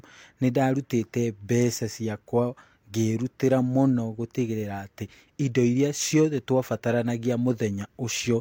nĩ ndarutite mbeca ciakwa, ngĩrutĩra mũno gũtigĩrĩra atĩ indo iria ciothe twabaranagia mũthenya ũcio